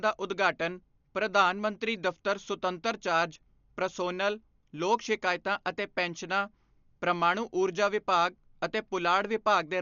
ਦਾ ਉਦਘਾਟਨ ਪ੍ਰਧਾਨ ਮੰਤਰੀ ਦਫ਼ਤਰ ਸੁਤੰਤਰ ਚਾਰਜ, ਪ੍ਰਸੋਨਲ, ਲੋਕ ਸ਼ਿਕਾਇਤਾਂ ਅਤੇ ਪੈਨਸ਼ਨਾਂ, ਪ੍ਰਮਾਣੂ ਊਰਜਾ ਵਿਭਾਗ ਅਤੇ ਪੁਲਾੜ ਵਿਭਾਗ ਦੇ